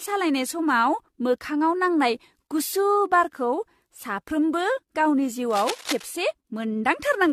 सालायनाय समाव मोखांआव नांनाय गुसु बारखौ साफ्रोमबो गावनि जिउआव खेबसे मोन्दांथारनांगौ।